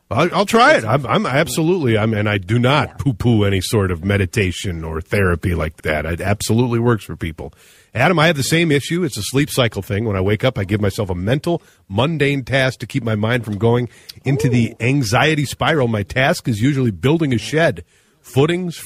I'll, I'll try it's it. I'm, I'm, absolutely. I'm, and I do not yeah. poo-poo any sort of meditation or therapy like that. It absolutely works for people. Adam, I have the same issue. It's a sleep cycle thing. When I wake up, I give myself a mental, mundane task to keep my mind from going into Ooh. the anxiety spiral. My task is usually building a shed, footings,